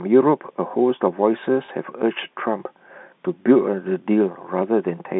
Europe A host of voices have urged Trump to build on the deal rather than tear